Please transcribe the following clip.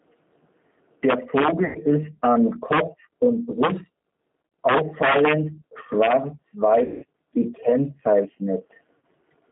Der Vogel ist an Kopf und Brust auffallend schwarz-weiß gekennzeichnet.